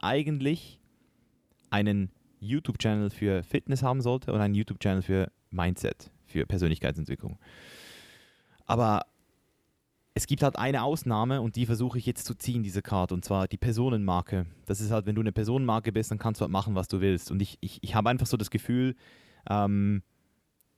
eigentlich einen YouTube-Channel für Fitness haben sollte und einen YouTube-Channel für Mindset, für Persönlichkeitsentwicklung. Aber es gibt halt eine Ausnahme und die versuche ich jetzt zu ziehen, diese Karte, und zwar die Personenmarke. Das ist halt, wenn du eine Personenmarke bist, dann kannst du halt machen, was du willst. Und ich, ich, ich habe einfach so das Gefühl, ähm,